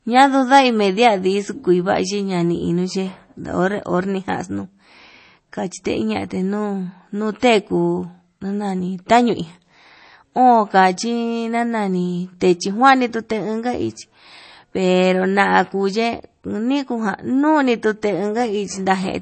ñan i niñadixu kuuvai xhiñani ini, nuye onre onre jaxnuu kachite ñatee nuu nutenguu nanani tañui ho kachi nakuani tetujani chitenja hi, pero nakuye unikujan noni tutenga ichi yete